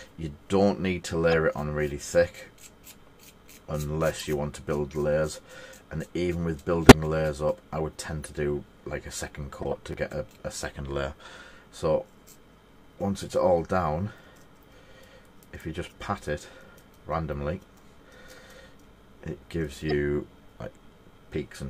You don't need to layer it on really thick unless you want to build layers and even with building layers up I would tend to do like a second coat to get a, a second layer so once it's all down if you just pat it randomly it gives you like peaks and